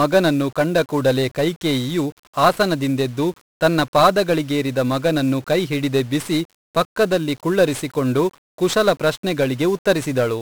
ಮಗನನ್ನು ಕಂಡಕೂಡಲೇ ಕೈಕೇಯಿಯು ಆಸನದಿಂದೆದ್ದು ತನ್ನ ಪಾದಗಳಿಗೇರಿದ ಮಗನನ್ನು ಕೈಹಿಡಿದೆಬ್ಬಿಸಿ ಪಕ್ಕದಲ್ಲಿ ಕುಳ್ಳರಿಸಿಕೊಂಡು ಕುಶಲ ಪ್ರಶ್ನೆಗಳಿಗೆ ಉತ್ತರಿಸಿದಳು